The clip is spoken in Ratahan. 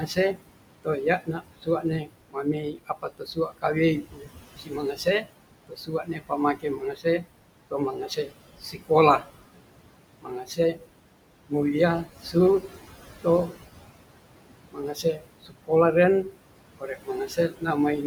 mangase toya'na sua'ne mamei apato sua kaweiku si mangase tu sua'ne pamake mangase to mangase sekolah mangase muiah su to mangase sekolah ren ore